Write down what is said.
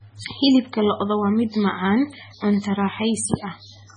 Hilibka lo'da waa mid macaan, cunto raaxaysi ah.